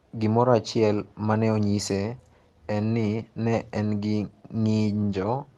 Gimoro achiel ma ne onyise en ni, ne en gi ng'injo